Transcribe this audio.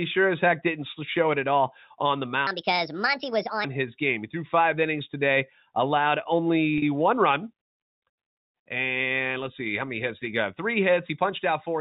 he sure as heck didn't show it at all on the mound because Monty was on his game. He threw five innings today, allowed only one run. And let's see, how many hits he got? Three hits. He punched out four.